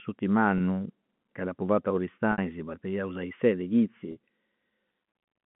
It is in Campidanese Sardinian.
s'urtimu annu ca dd'apu fatu a Aristanis, partiaus a i' ses de chizi